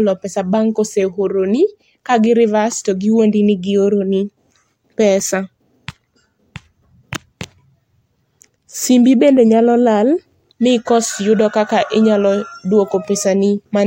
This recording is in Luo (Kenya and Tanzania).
golo pesa bang ka oseoroni ka gi reverse to wuondi ni gioroni pesa. Simbi bende nyalo lal mikos yudo kaka inyalo yudo pesani mane